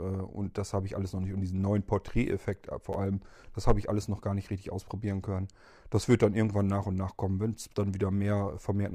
und das habe ich alles noch nicht und diesen neuen Porträteffekt äh, vor allem, das habe ich alles noch gar nicht richtig ausprobieren können. Das wird dann irgendwann nach und nach kommen, wenn es dann wieder mehr vermehrt